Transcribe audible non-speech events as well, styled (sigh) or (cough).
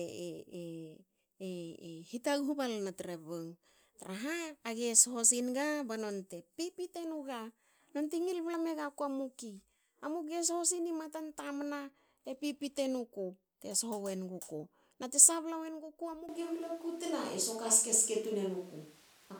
(hesitation) hitaguhu balna tra bong traha age soho si naga ba nonte pipite nuga. nonte ngil bla megaku a muki. a muki e soho sini matan tamna te pipite nuku te soho we nuguku na te sabla we nuguku. a muki e hola kutna e soka skeske tun enuku. Aku